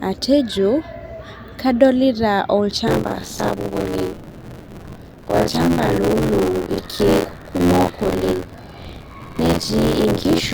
atejo kadolita olchamba sapuk oleng olchamba louno irkeek kumok oleng netii inkishu